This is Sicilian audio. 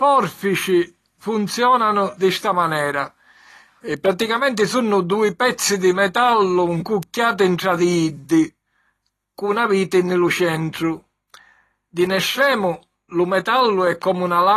fòrfici funziònanu di sta manera: praticamenti sunnu dui pezzi di metallu ncucchiati ntra di iddi cu na viti nni lu centru. Di 'n estremu, lu metallu è comu na